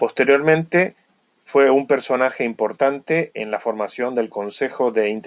Posteriormente, fue un personaje importante en la formación del Consejo de